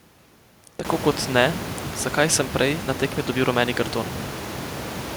Tako kot ne, zakaj sem prej na tekmi dobil rumeni karton.